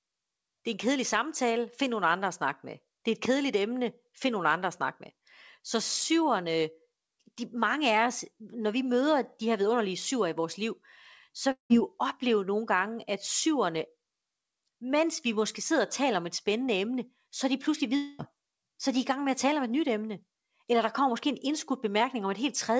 Det er en kedelig samtale, find nogle andre at snakke med. Det er et kedeligt emne, find nogle andre at snakke med. Så syverne, de, mange af os, når vi møder de her vidunderlige syver i vores liv, så vi jo opleve nogle gange, at syverne, mens vi måske sidder og taler om et spændende emne, så er de pludselig videre. Så de er i gang med at tale om et nyt emne. Eller der kommer måske en indskudt bemærkning om et helt tredje